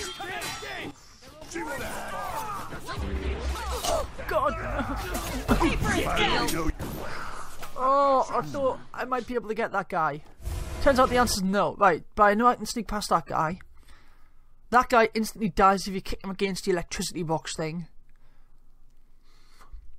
God! oh, I thought I might be able to get that guy. Turns out the answer's no. Right, but I know I can sneak past that guy. That guy instantly dies if you kick him against the electricity box thing.